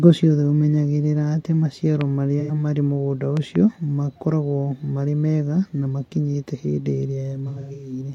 ciothe ũmenyagĩrĩra atĩ maciaro marĩa marĩ mũgũnda ũcio makoragwo marĩ mega na makinyĩte hĩndĩ ĩrĩa magĩrĩire.